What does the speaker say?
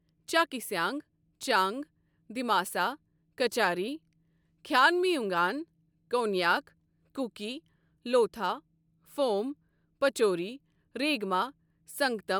Chakhesang, Chang, Dimasa, Kachari, Khiamniungan, Konyak, Kuki, Lotha, Phom, Pochury, Rengma, Singtam,